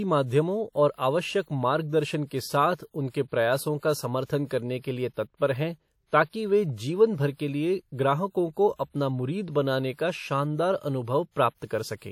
माध्यमों और आवश्यक मार्गदर्शन के साथ उनके प्रयासों का समर्थन करने के लिए तत्पर हैं ताकि वे जीवनभर के लिए ग्राहकों को अपना मुरीद बनाने का शानदार अनुभव प्राप्त कर